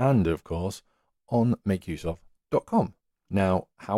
and, of course, on makeuseof.com. Now,